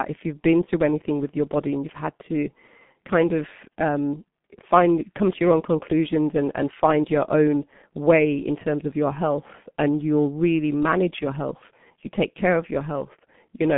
that. If you've been through anything with your body and you've had to kind of um, find come to your own conclusions and and find your own way in terms of your health, and you'll really manage your health. You take care of your health you know,